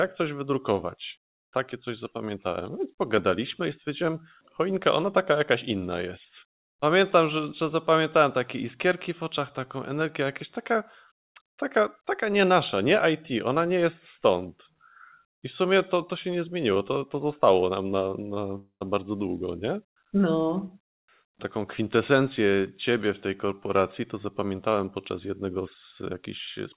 jak coś wydrukować. Takie coś zapamiętałem. Więc pogadaliśmy i stwierdziłem, choinka, ona taka jakaś inna jest. Pamiętam, że, że zapamiętałem takie iskierki w oczach, taką energię, jakaś taka, taka, taka nie nasza, nie IT, ona nie jest stąd. I w sumie to, to się nie zmieniło, to, to zostało nam na, na, bardzo długo, nie? No, taką kwintesencję ciebie w tej korporacji to zapamiętałem podczas jednego z jakichś